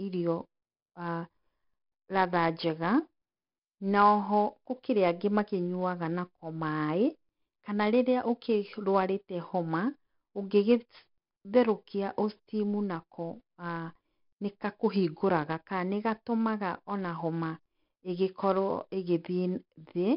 irio ladha njega, na o ho gũkĩrĩa angĩ makĩnyuaga nako maĩ, kana rĩrĩa ũkĩrwarĩte homa ũngĩtherũkia ũ steam nako aah nĩgakũhingũraga, kana nĩgatũmaga ona homa ĩgĩkorwo ĩgĩthiĩ thĩ